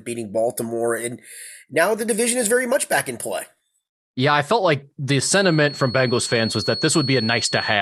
beating Baltimore, and now the division is very much back in play. Yeah, I felt like the sentiment from Bengals fans was that this would be a nice to